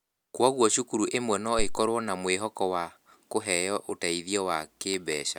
Kwoguo cukuru imwe no ikorũo na mwĩhoko wa kũheo ũteithio wa kĩĩmbeca.